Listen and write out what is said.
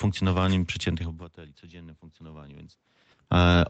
funkcjonowaniu przeciętnych obywateli, codziennym funkcjonowaniu, więc